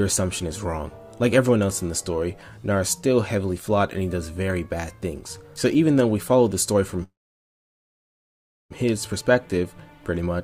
assumption is wrong. Like everyone else in the story, Nara is still heavily flawed and he does very bad things. So even though we follow the story from his perspective, pretty much,